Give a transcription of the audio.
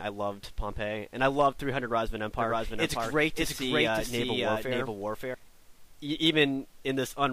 I loved Pompeii, and I loved 300 Rise of an Empire. It's great to see uh, naval warfare, even in this